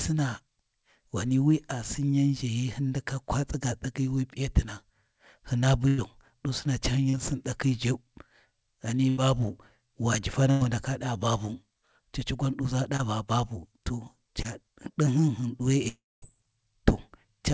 Sina, ghani wi a sin yan ʒhahiyai hin ndaka kwa tsiga tsagyi wi P’iyatina hina bujau ɗusina cahin yan Sinɗakhi Jubb, ghani babu, wa Jifana wu ndaka ɗa babu, cici gwan ɗuza ɗa va babu, to ca ɗinhin hin ɗi we’e to